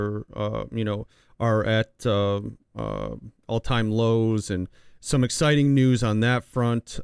or uh, you know are at uh, uh all time lows and some exciting news on that front.